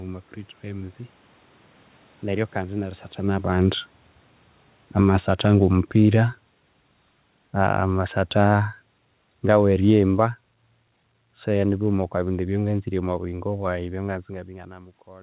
mwa free times neryu kandi ne risatha nabandi amasatha ngo omupira, amasatha ngaweryimba so ni bighuma okwa bindi ebyanganzire engamemukolha